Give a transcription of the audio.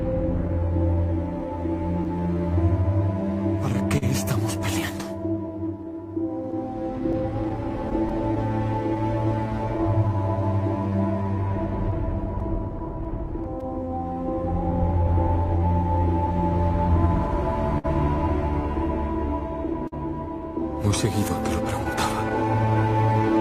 Muy seguido te lo preguntaba.